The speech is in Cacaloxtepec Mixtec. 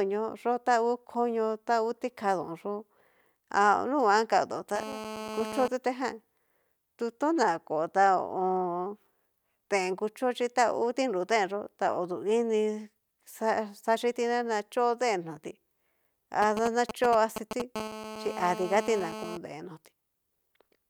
yó ta ngu koño ta ngu tikadón yó, ha nunguan kadaó tá kuchó tutejan tu tona konta hu u un. deen kucho chí ta ngu deen yó ta odu ini xhaxhiti ná nachio deen no a na xhío aciti noti xhi adigati na kon deen notí.